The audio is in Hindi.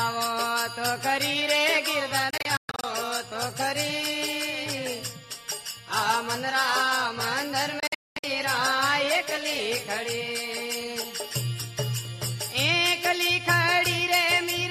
वो तो खरी रे गिरधर आवो तो खरी आ मनरा मंदिर में मीरा एकली खड़ी